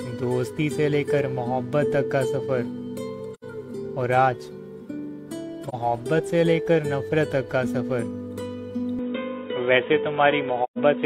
दोस्ती से लेकर मोहब्बत तक का सफ़र और आज मोहब्बत से लेकर नफ़रत तक का सफ़र वैसे तुम्हारी मोहब्बत